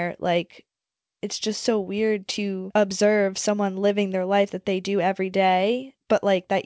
like it's just so weird to observe someone living their life that they do every day, but like that